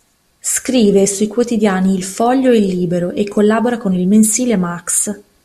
Scrive sui quotidiani "Il Foglio" e "Libero", e collabora con il mensile "Max".